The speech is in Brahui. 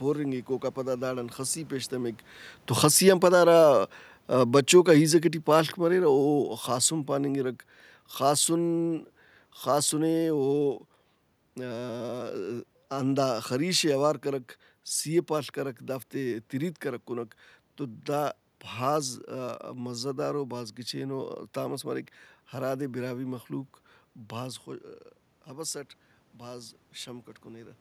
پورِنگک اوکا پدا داڑان خسی پیش تمک تو خسی ان پد ہرا بچوکا ہیزک ئٹی پاڷک مریرہ او خاسُن پانِنگرہ۔ خاسُن خاسُن ئے او -ا-ا- ہندا خریش اوار کرک سِی و پاڷ کرک دوفتے تِریت کرک کنک تو دا بھاز مزہ دارو بھاز گچینو تامس مریک ہرادے براہوئی مخلوق بھاز خوَ- ہبس اٹ بھاز شمق اٹ کُنیرہ۔